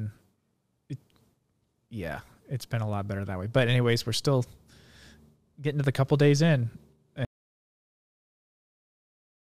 it, yeah, it's been a lot better that way. But anyways, we're still getting to the couple days in, and